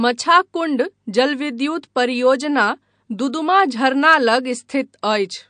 मछाकुण्ड जलविद्युत् परियोजना दुदुमा झरना लग स्थित अछि।